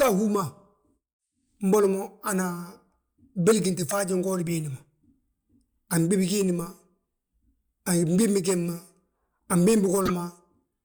a húma, mboli mo hana, bwélginti faajingoodi biindi ma, a gbii bigiindi ma, a gbii bég ma, han gbii bigol ma,